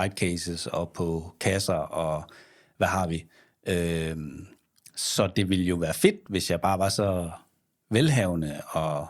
flight cases og på kasser og hvad har vi. Øhm, så det ville jo være fedt, hvis jeg bare var så velhavende og,